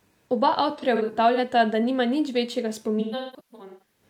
Oba avtorja ugotavljata, da nima nič večjega spomina kot vonj.